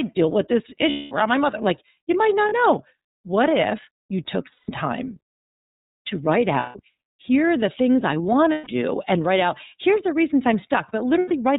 deal with this issue around my mother. Like you might not know. What if you took time to write out, here are the things I want do, and write out, here's the reasons I'm stuck, but literally write